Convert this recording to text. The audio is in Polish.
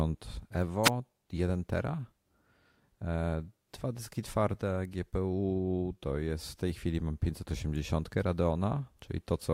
Evo 1 tera. Dwa dyski twarde GPU to jest w tej chwili mam 580 Radeona, czyli to co